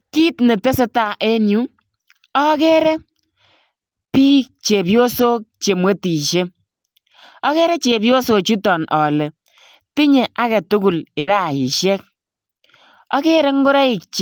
Kit netesetai en yuu, akere biik chepyosok che mwetisie. Akere chepyosok chuton ale tinye age tugul kiraishiek. Akere ngoroik che